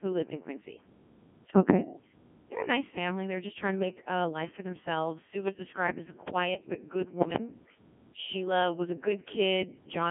who lived in Quincy. Okay. They're a nice family. They're just trying to make a life for themselves. Sue was described as a quiet but good woman. Sheila was a good kid, Johnny,